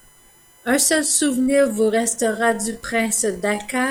Un seul souvenir vous restera du prince Dakkar,